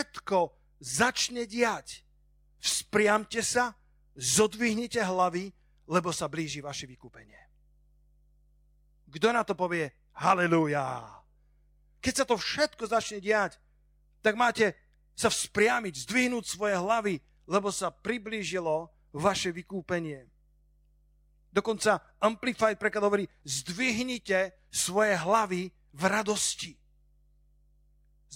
všetko začne diať, Vzpriamte sa, zodvihnite hlavy, lebo sa blíži vaše vykúpenie. Kto na to povie? Halelujá! Keď sa to všetko začne diať, tak máte sa vzpriamiť, zdvihnúť svoje hlavy, lebo sa priblížilo vaše vykúpenie. Dokonca Amplified preklad hovorí, zdvihnite svoje hlavy v radosti.